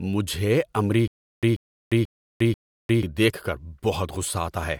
مجھے امریکہ دیکھ کر بہت غصہ آتا ہے۔